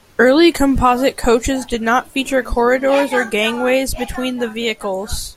Early composite coaches did not feature corridors or gangways between the vehicles.